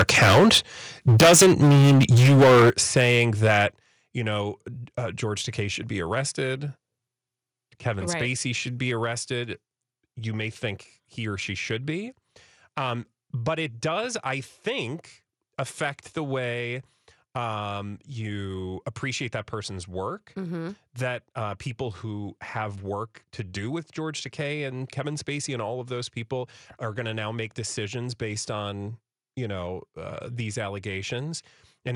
account doesn't mean you are saying that, you know, uh, George Takei should be arrested, Kevin right. Spacey should be arrested. You may think he or she should be. Um, but it does, I think, affect the way um, you appreciate that person's work. Mm-hmm. That uh, people who have work to do with George Takei and Kevin Spacey and all of those people are going to now make decisions based on you know uh, these allegations, and